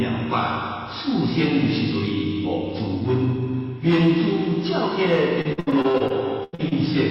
明白，四生是类无自分。明珠照见金堂路，金色